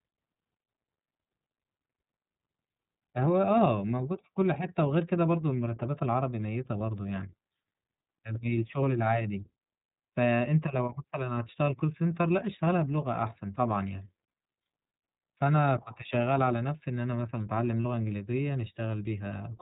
انا هو اه موجود في كل حته وغير كده برضو المرتبات العربي ميته برضو يعني زي الشغل العادي فانت لو مثلا هتشتغل كول سنتر لا اشتغلها بلغه احسن طبعا يعني فانا كنت شغال على نفسي ان انا مثلا اتعلم لغه انجليزيه نشتغل بيها